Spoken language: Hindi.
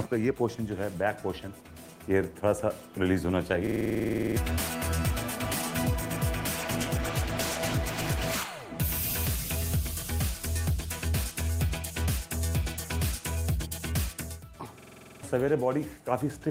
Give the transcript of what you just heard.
आपका ये पोर्शन जो है बैक पोर्शन ये थोड़ा सा रिलीज होना चाहिए सवेरे बॉडी काफ़ी स्टिफ